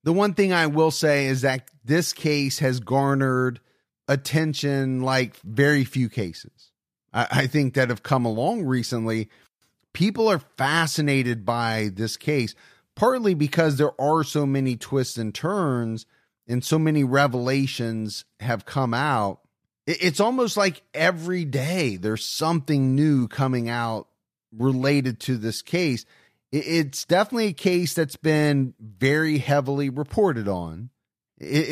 The one thing I will say is that this case has garnered attention like very few cases. I, I think that have come along recently. People are fascinated by this case, partly because there are so many twists and turns and so many revelations have come out it's almost like every day there's something new coming out related to this case. It's definitely a case that's been very heavily reported on. It's